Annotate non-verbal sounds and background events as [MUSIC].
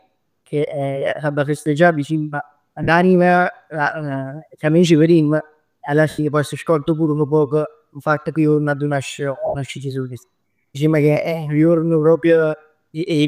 Che adda festeggià dicimm l'anima [HESITATION] ca nuje ci verimm e alla fin s' scord pur nu poc 'o fatt che è 'o juorn addo nasce, o nasce Gesù. Dicimm che è nu juorn proprj 'e 'e